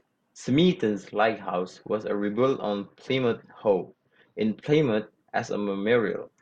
Smeaton's lighthouse was rebuilt on Plymouth Hoe, in Plymouth, as a memorial.